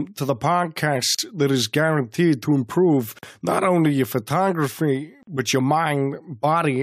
to the podcast that is guaranteed to improve not only your photography, but your mind, body,